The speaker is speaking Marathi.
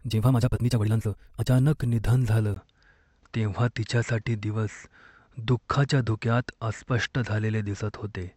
जेव्हा माझ्या पत्नीच्या वडिलांचं अचानक निधन झालं तेव्हा तिच्यासाठी दिवस दुःखाच्या धुक्यात अस्पष्ट झालेले दिसत होते.